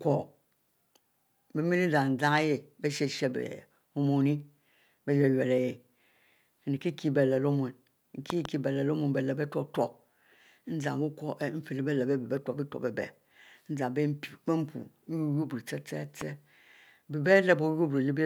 corrh bie mie zan-zan ihieh bie chp-chp ihieh omuni ekie lep leh mune kie kieh bie lep omune bie utubie utbie zan biucor ihieh ifie leh bie lep zan bie mpuie, euiriri chie chie bie lebbo yupbuo